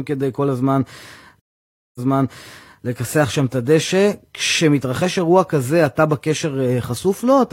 כדי כל הזמן לכסח שם את הדשא. כשמתרחש אירוע כזה, אתה בקשר אה, חשוף לו, לא, אתה